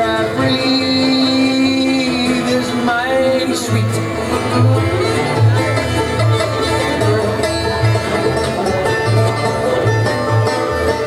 I breathe is mighty sweet.